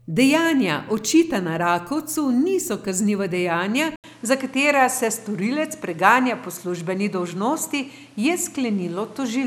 Dejanja, očitana Rakovcu, niso kazniva dejanja, za katera se storilec preganja po službeni dolžnosti, je sklenilo